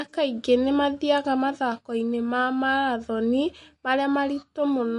kaingĩ nĩ mathiaga mathaako-inĩ ma marathoni marĩa maritũ mũno